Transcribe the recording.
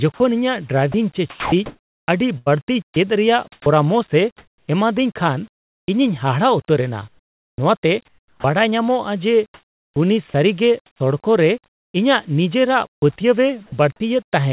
ᱡᱚᱠᱷᱚᱱ ᱤᱧᱟᱹᱜ ᱰᱨᱟᱭᱤᱵᱷᱤᱝ ᱪᱮᱪᱮᱫᱤᱡ ᱟᱹᱰᱤ ᱵᱟᱹᱲᱛᱤ ᱪᱮᱫ ᱨᱮᱭᱟᱜ ᱯᱚᱨᱟᱢᱚᱥᱮ ᱮᱢᱟᱫᱤᱧ ᱠᱷᱟᱱ ᱤᱧᱤᱧ ᱦᱟᱦᱟᱲᱟ ᱩᱛᱟᱹᱨ ᱮᱱᱟ ᱾ ᱱᱚᱣᱟᱛᱮ ᱵᱟᱰᱟᱭ ᱧᱟᱢᱚᱜ ᱡᱮ ᱩᱱᱤ ᱥᱟᱹᱨᱤᱜᱮ ᱥᱚᱲᱚᱠ ᱨᱮ ᱤᱧᱟᱹᱜ ᱱᱤᱡᱮᱨᱟᱜ ᱯᱟᱹᱛᱭᱟᱹᱣᱟᱮ ᱵᱟᱹᱲᱛᱤᱭᱮᱫ ᱛᱟᱦᱮᱸᱜᱼᱟ